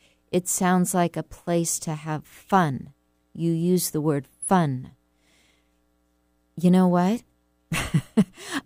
It sounds like a place to have fun. You use the word fun. You know what?